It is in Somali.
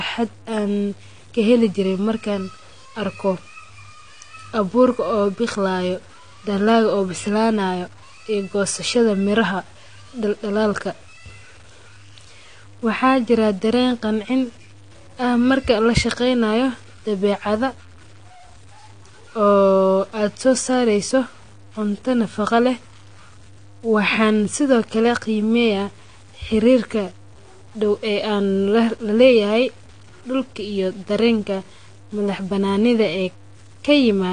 farxaad aan kaheli jiray markan arko abuurka oo bikhlayo daalg oo bislanayo ii gosahadha miraha daldalalka. Waxa jira dareen gancin aan marka lashaqeynayo debacadha oo aad soo sareyso cunta nafaqa lee waxan sidho kale qimeya xirirka doow ee an lalehay dulka iyo dareenka manax bananidha ee kayimadha